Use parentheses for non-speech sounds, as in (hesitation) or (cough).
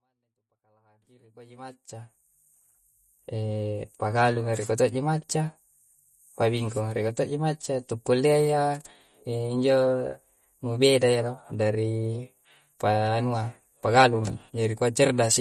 manna intu pakalahaki, rikua ji macca. (hesitation) pagalung rikua to'ji macca. Pabingkunga rikua to'ji macca. Tu kulliayya iyya, (hesitation) injo nu bedayya do. Dari pa anua, pagalunga. Injo rikua cerdas